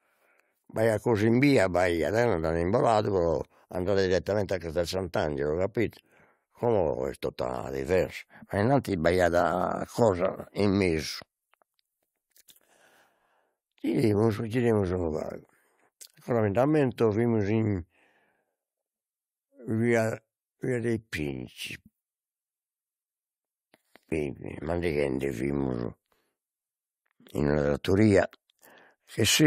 b'aiat cosa in bia, b'aiat co nde l'an imboladu o andades direttamente a Castel Sant'Angelo capito, como est tota diversa, ma innanti b'aiat cosa in mesu, giremus giremus ancora mind'ammento fimus in via dei Pinci mandighende fimus in una trattoria,